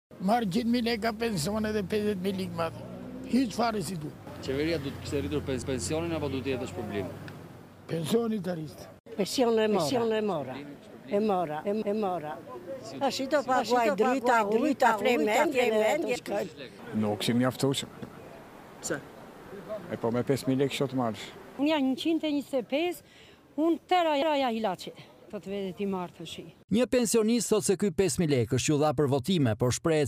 Marë 1.000 mile ka pensionet dhe 50.000 lik madhë. Hiqë fare si du. Qeveria du të kështë rritur pensionin apo du të jetë shpërblim? Pensionit të rritë. Pension e mora. Shpërblimin? E mora është i të paguaj drita, ujë, të aflej mendjen edhe të shkojnë. Nuk si mjaftuqë. Pse? E po me 5.000 lekë të marrës. Unë janë 125, unë tëra ja hilaci, të të vedet i marrë të shi. Një pensionist thotë se kuj 5.000 lekë është ju dha për votime, por shprejt